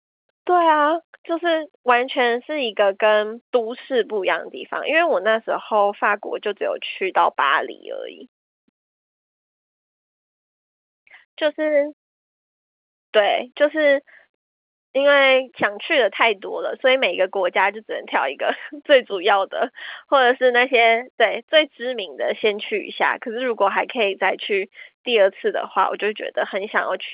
对啊，就是完全是一个跟都市不一样的地方。因为我那时候法国就只有去到巴黎而已，就是对，就是因为想去的太多了，所以每个国家就只能挑一个 最主要的，或者是那些对最知名的先去一下。可是如果还可以再去第二次的话，我就觉得很想要